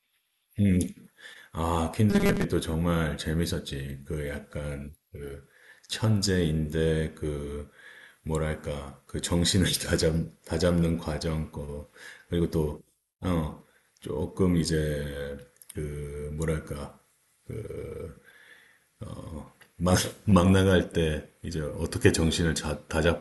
음. 아, 퀸즈 갬빗도 정말 재밌었지. 그 약간 그 천재인데 그 뭐랄까 그 정신을 다잡 다잡는 과정 거 그리고 또 어, 조금 이제 그 뭐랄까 그 어, 막, 막 나갈 때 이제 어떻게 정신을 자, 다잡고